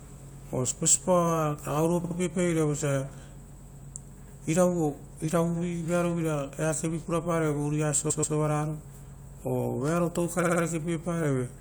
osiposipoa ragai oruopiepaivera vosia iravu eakevi purapareve o u riia sovararo oo vearo tou karekepie pareve